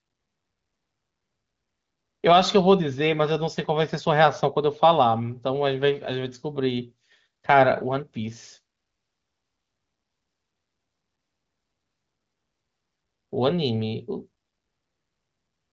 Eu acho que eu vou dizer, mas eu não sei qual vai ser sua reação quando eu falar. Então a gente vai, a gente vai descobrir. Cara, One Piece, o anime o-